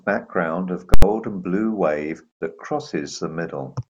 background of gold and a blue wave that crosses the middle.